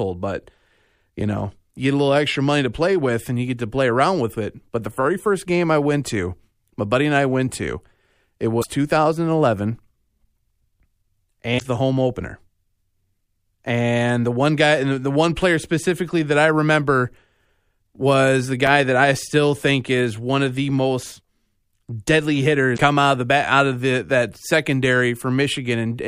But, you know, you get a little extra money to play with and you get to play around with it. But the very first game I went to, my buddy and I went to, it was 2011, and the home opener. And the one guy, and the one player specifically that I remember – was the guy that I still think is one of the most deadly hitters come out of the bat out of the that secondary for Michigan and